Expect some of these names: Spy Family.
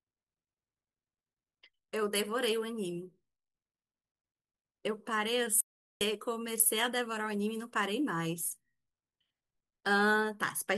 Eu devorei o anime. Eu parei assim, de, comecei a devorar o anime e não parei mais. Ah, tá, Spy